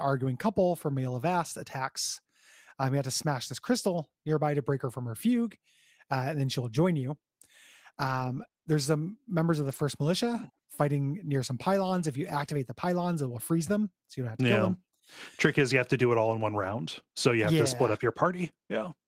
arguing couple from Miel Avest, attacks. Um, you have to smash this crystal nearby to break her from her fugue, uh, and then she'll join you. Um, there's some members of the first militia fighting near some pylons. If you activate the pylons, it will freeze them, so you don't have to yeah. kill them. Trick is you have to do it all in one round, so you have yeah. to split up your party. Yeah,